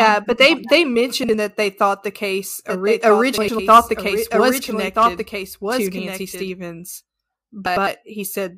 Yeah, but they they mentioned that they thought the case ori- originally thought the case was connected to Nancy Stevens, but he said